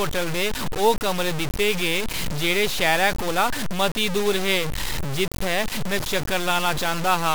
होटलै दे ओह् कमरे दित्ते गे जेह्ड़े शैह्‌रै कोला मती दूर हे जित्थै में चक्कर लाना चांह्दा हा।